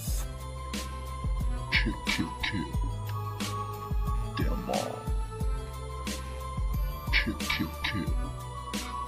Kill, kill, kill. Them all. Kill, kill, kill.